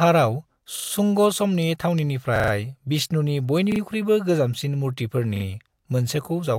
मल्हाराव शुंग समनि थावनिनिफ्राय विष्णुनि बयनिख्रुयबो गोजामसिन मूर्तिफोरनि मोनसेखौ